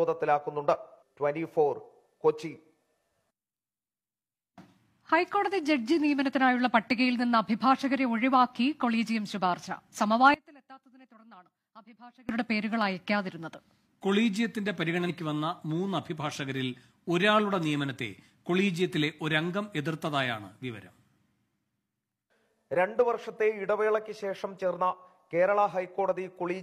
പ്രതിരോധത്തിലാക്കുന്നുണ്ട് twenty Kochi ഹൈക്കോടതി judge നിയമനത്തിനായുള്ള പട്ടികയിൽ നിന്ന് അഭിഭാഷകരെ ഒഴിവാക്കി കൊളീജിയം ശുപാർശ സമവായത്തിലെത്താത്തതിനെ തുടർന്നാണ് അഭിഭാഷകരുടെ പേരുകൾ അയക്കാതിരുന്നത് കൊളീജിയത്തിന്റെ പരിഗണനയ്ക്ക് വന്ന മൂന്ന് അഭിഭാഷകരിൽ ഒരാളുടെ നിയമനത്തെ കൊളീജിയത്തിലെ ഒരംഗം എതിർത്തതായാണ് വിവരം രണ്ടു വർഷത്തെ ഇടവേളയ്ക്ക് ശേഷം ചേർന്ന കേരള ഹൈക്കോടതി